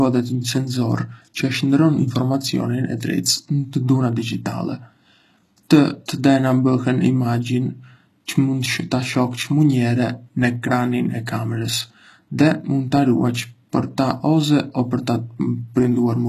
godet një sensor që e shndërron informacionin e dritës në të dhëna dixhitale. ktò të dhëna bëhen imazhi që mund ta shohësh menjëherë në ekranin e kamerës dhe mund ta ruash për ta parë ose printuar më